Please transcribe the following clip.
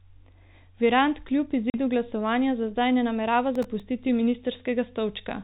Virant kljub izidu glasovanja za zdaj ne namerava zapustiti ministrskega stolčka.